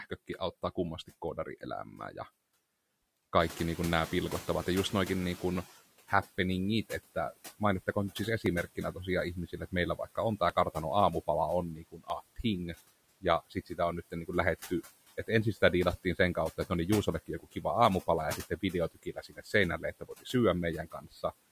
sähkökin auttaa kummasti koodarielämää ja kaikki niin kuin nämä pilkottavat. Ja just noikin niin kuin happeningit, että mainittakoon nyt siis esimerkkinä tosiaan ihmisille, että meillä vaikka on tämä kartano aamupala on niin kuin a ah, thing, ja sitten sitä on nyt niin kuin lähetty että ensin sitä diilattiin sen kautta, että no niin Juusollekin joku kiva aamupala ja sitten videotykillä sinne seinälle, että voipi syödä meidän kanssa.